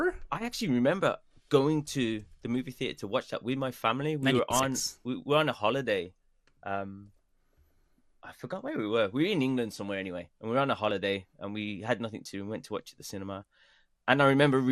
I actually remember going to the movie theater to watch that with my family. We 96. were on we were on a holiday. Um, I forgot where we were. We were in England somewhere anyway, and we were on a holiday, and we had nothing to do. We went to watch at the cinema, and I remember